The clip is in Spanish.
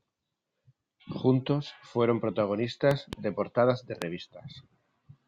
Juntos fueron protagonistas de portadas de revistas.